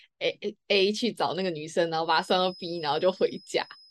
A A 去找那个女生，然后把她送到 B，然后就回家